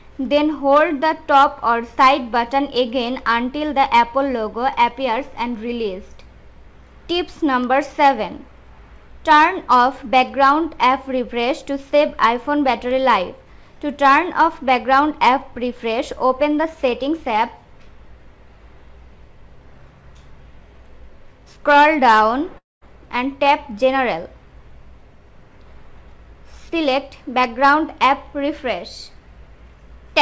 Then hold the top or side button again until the Apple logo appears and released. Tips number 7. Turn off background app refresh to save iPhone battery life. To turn off background app refresh, open the settings app. Scroll down and tap general. Select background app refresh.